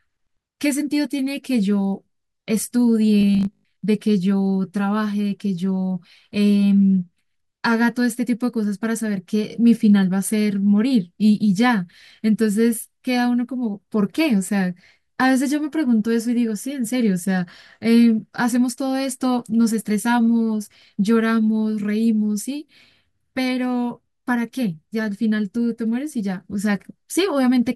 ¿qué sentido tiene que yo estudie, de que yo trabaje, de que yo... em, haga todo este tipo de cosas para saber que mi final va a ser morir y, y ya. Entonces queda uno como, ¿por qué? O sea, a veces yo me pregunto eso y digo, sí, en serio, o sea, eh, hacemos todo esto, nos estresamos, lloramos, reímos, sí, pero ¿para qué? Ya al final tú te mueres y ya. O sea, sí, obviamente